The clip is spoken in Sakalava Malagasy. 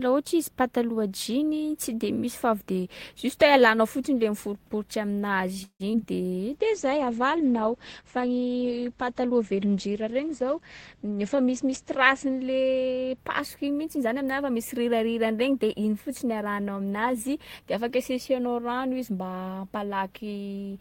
laha ohatsy izy pataloha jeans i, tsy de misy fa avy de juste hoe alanao fotsiny le miforiporitsy aminazy iny de he de zay, avalonao. Fa gny pataloha velondrira regny zao, efa misimisy tracen’le pasoky iny mihitsiny zany aminy ao, fa misy rirarirany regny de iny fotsiny arahanao aminazy de afaky asiàsiànao rano izy mba hampalaky